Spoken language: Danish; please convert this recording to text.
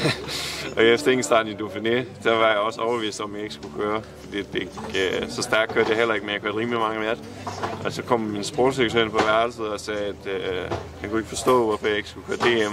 Og efter enkeltstarten i Dauphiné, der var jeg også overbevist om, at jeg ikke skulle køre. Fordi det ikke, øh, så stærkt kørte jeg heller ikke, men jeg kørte rimelig mange mere. Og så kom min sportsdirektør på værelset og sagde, at øh, jeg kunne ikke forstå, hvorfor jeg ikke skulle køre DM,